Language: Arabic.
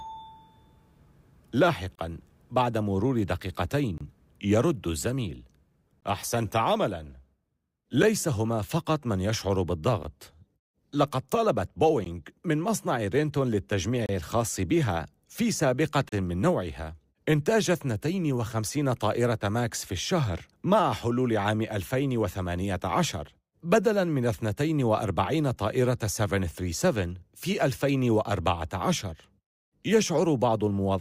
لاحقا بعد مرور دقيقتين يرد الزميل احسنت عملا ليس هما فقط من يشعر بالضغط لقد طلبت بوينغ من مصنع رينتون للتجميع الخاص بها في سابقه من نوعها إنتاج 52 طائرة ماكس في الشهر مع حلول عام 2018 بدلا من 42 طائرة 737 في 2014 يشعر بعض